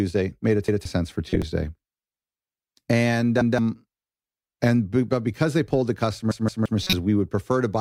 Tuesday, made a ton of sense for Tuesday. And, um, and but because they pulled the customers and customer says we would prefer to buy